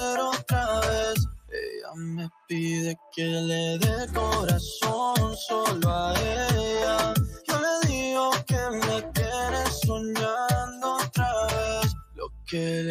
pide que le dé corazón solo a ella. Yo le digo que me tiene soñando otra vez. Lo que